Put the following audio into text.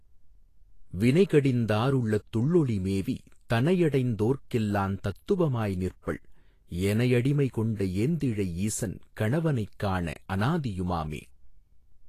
வினைகடிந் தாருள்ளத் துள்ளொளி மேவித் தனையடைந் தோர்க்கெல்லாந் தத்துவ மாய்நிற்பள் எனையடி மைகொண்ட ஏந்திழை ஈசன் கணவனைக் காண அனாதியு மாமே.